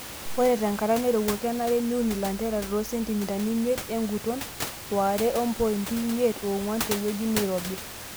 ore tenkata nairowua kenare niun ilanterera too sentimitani imiet enguton oo are o mpoiti imoiet onguan teweji neirobi